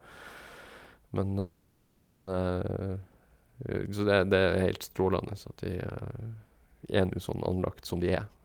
men Så det det er heilt strålende at de er nu sånn anlagt som de er,